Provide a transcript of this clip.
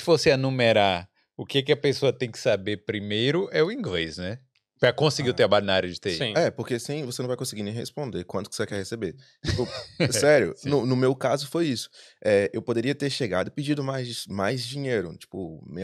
fosse enumerar o que, que a pessoa tem que saber primeiro é o inglês, né? Pra conseguir ah. o trabalho na área de TI. Sim. É, porque sem você não vai conseguir nem responder quanto que você quer receber. Tipo, sério, no, no, meu caso foi isso. É, eu poderia ter chegado e pedido mais, mais dinheiro. Tipo, minha